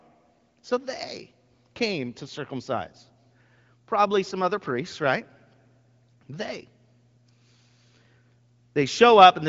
So they came to circumcise? Probably some other priests, right? They. They show up, and